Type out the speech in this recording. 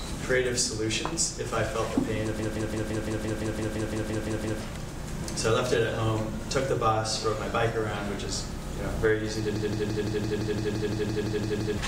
creative solutions if I felt the pain of so I left it at home, took the bus, rode my bike around, which is you know, very easy to